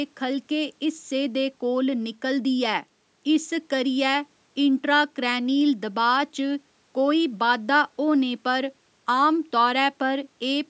ख'लके हिस्से दे कोल निकलदी ऐ, इस करियै इंट्राक्रैनील दबाऽ च कोई बाद्धा होने पर आमतौरे पर एह्